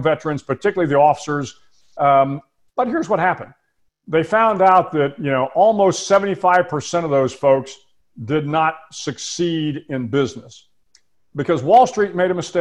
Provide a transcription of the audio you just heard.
veterans, particularly the officers. Um, but here's what happened: they found out that you know almost 75% of those folks did not succeed in business because Wall Street made a mistake